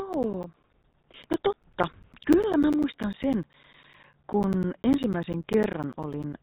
Joo. No totta. Kyllä mä muistan sen, kun ensimmäisen kerran olin